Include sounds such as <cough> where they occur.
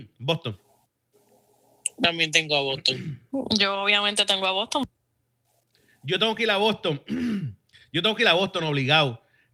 Boston. También tengo a Boston. Yo obviamente tengo a Boston. Yo tengo que ir a Boston. <clears throat> Yo tengo que ir a Boston obligado.